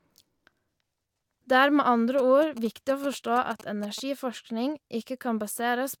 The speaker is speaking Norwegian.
Det er med andre ord viktig å forstå at energiforskning ikke kan baseres